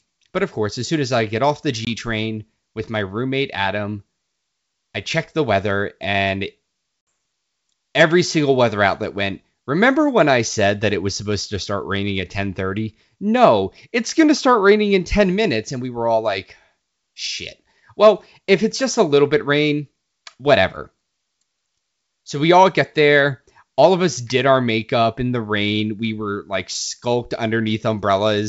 But of course, as soon as I get off the G train, with my roommate Adam. I checked the weather and every single weather outlet went, "Remember when I said that it was supposed to start raining at 10:30? No, it's going to start raining in 10 minutes." And we were all like, "Shit." Well, if it's just a little bit rain, whatever. So we all get there all of us did our makeup in the rain. We were like skulked underneath umbrellas.